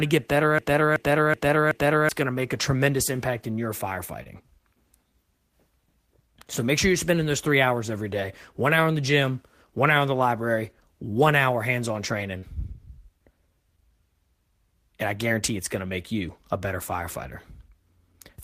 to get better at it's going to make a tremendous impact in your firefighting. So make sure you're spending those three hours every day one hour in the gym, one hour in the library, one hour hands on training. And I guarantee it's going to make you a better firefighter.